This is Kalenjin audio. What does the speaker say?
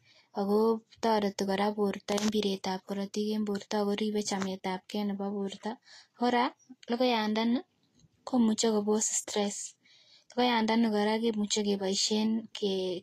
ako tareti koraa borta en biret ab korotik en borta akoribe chamet ab keibnebo borta koraa ko logoiyat ndani komuche Kobo's stress logoiyat ndani koraa komuche koraa kebaishen